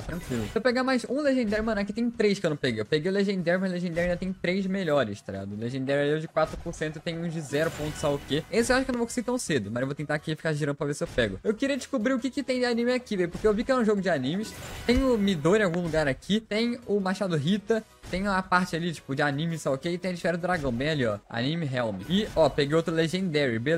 tranquilo. Se eu pegar mais um legendário, mano, aqui tem três que eu não peguei. Eu peguei o legendário, mas o legendário ainda tem três melhores, tá ligado? O legendário ali é de 4% tem uns de 0 ponto, sabe o quê? Esse eu acho que eu não vou conseguir tão cedo, mas eu vou tentar aqui ficar girando pra ver se eu pego. Eu queria descobrir o que que tem de anime aqui, velho, porque eu vi que é um jogo de animes. Tem o Midori em algum lugar aqui. Tem o Machado Rita. Tem uma parte ali, tipo, de anime, só ok? E tem a esfera do dragão, bem ali, ó. Anime Helm. E, ó, peguei outro Legendary.